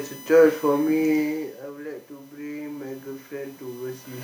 a choice of me I would like to bring my girlfriend to overseas